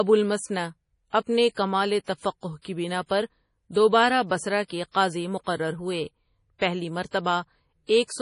ابو المثنیٰ اپنے کمال تفقہ کی بنا پر دوبارہ بصرہ کے قاضی مقرر ہوئے، پہلی مرتبہ ایک سو